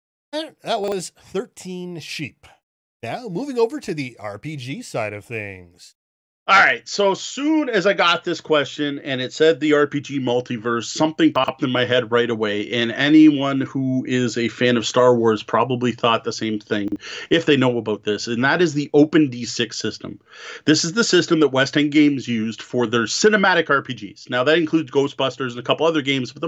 and that was 13 sheep now moving over to the rpg side of things all right. So soon as I got this question and it said the RPG multiverse, something popped in my head right away. And anyone who is a fan of Star Wars probably thought the same thing if they know about this. And that is the Open D6 system. This is the system that West End Games used for their cinematic RPGs. Now, that includes Ghostbusters and a couple other games, but the